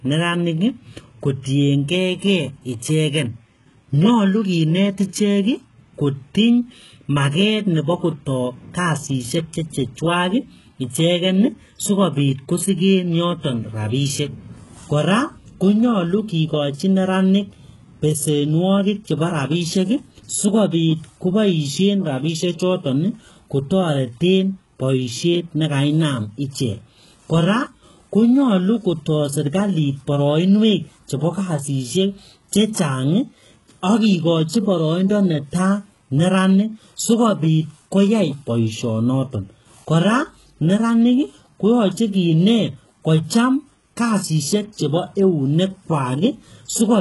neranik kotienkekey icheken. Nyolu kinet ichek kotiny maget nebo kotai kasishek che chechwak icheken, sikobit kosigen yoton rabisek. Kora, konyolu kikochi neranik besenwogik chebo rabisiek, sikobit koboisen rabisiek choton kotoreten boisiet ne kainam ichek. Kora, konyolu kotai serikalit boroinwek chebo kasishek chechang', akikochi boroindo netai neranik. Sikobit koyai boisot noton. Kora neranik, koyache kinet kocham kasishek chebo eunek kwak, sikobit